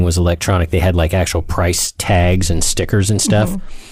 was electronic, they had like actual price tags and stickers and stuff. Mm-hmm.